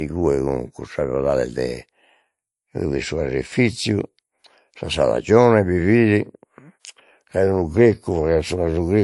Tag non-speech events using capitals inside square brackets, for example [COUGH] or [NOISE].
tot'igue cun cussas 'odales de bi fit su caseifiziu sas salagione bi fit e b'aiat unu [UNINTELLIGIBLE] chi aiat su casu friscu